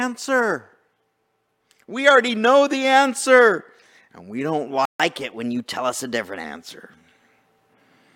answer. We already know the answer, and we don't like it when you tell us a different answer.